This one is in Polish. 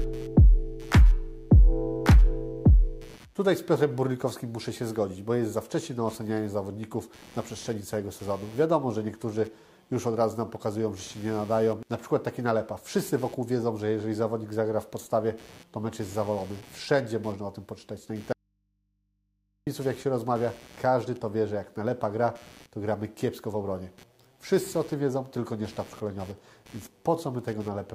Tutaj z Piotrem Burlikowskim muszę się zgodzić, bo jest za wcześnie na ocenianie zawodników na przestrzeni całego sezonu. Wiadomo, że niektórzy już od razu nam pokazują, że się nie nadają. Na przykład taki nalepa. Wszyscy wokół wiedzą, że jeżeli zawodnik zagra w podstawie, to mecz jest zawolony. Wszędzie można o tym poczytać na internecie, kibiców jak się rozmawia. Każdy to wie, że jak nalepa gra, to gramy kiepsko w obronie. Wszyscy o tym wiedzą, tylko nie sztab szkoleniowy. Więc po co my tego nalepę